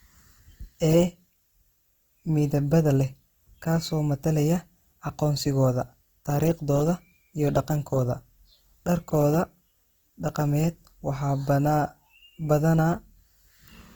ee midabada leh, kaasoo matalaya aqoonsigooda, taariikhdooda iyo dhaqankooda. Dharkooda dhaqameed waxaa badanaa